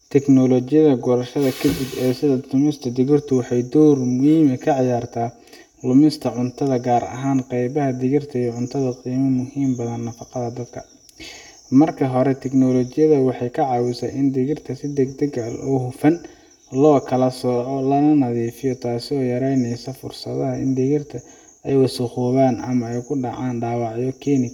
Tiknolojiyada gurashada kadib ee sida tan tumaysa digirta waxay door muhiim ah ka ciyaartaa yaraynta lumista cuntada, gaar ahaan qaybta digirta oo ah cunto qiimo leh oo muhiim u ah nafaqada dadka. Marka hore, tiknolojiyadani waxay ka caawisaa in digirta si degdeg ah oo hufan loo kala sooco lana nadiifiyo, taasoo yaraynaysa fursadaha in digirta ay wasakhoobaan ama ay ku dhacaan dhaawacyo keeni